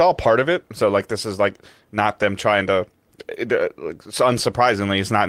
all part of it. So like this is like not them trying to. It, uh, unsurprisingly, it's not